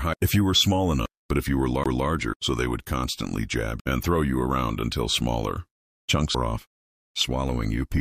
height if you were small enough. But if you were larger, so they would constantly jab and throw you around until smaller chunks tore off, swallowing you piece